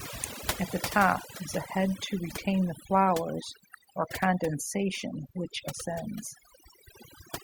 At the top is a head to retain the flowers, or condensation, which ascends.